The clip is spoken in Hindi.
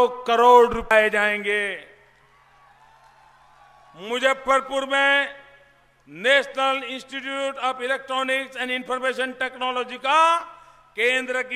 करोड़ रुपया लगाए जाएंगे मुजफ्फरपुर में national institute of electronics and information technology का केंद्र